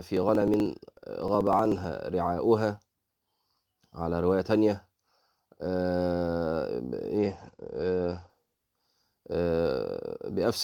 في غنم آه، غاب عنها رعاؤها على رواية تانية إيه بأفسد